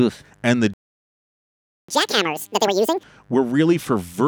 and the jackhammers that they were using were really for